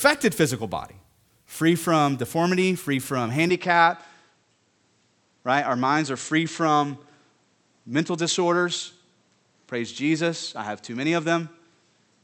perfected physical body free from deformity, free from handicap, right? Our minds are free from mental disorders. Praise Jesus. I have too many of them.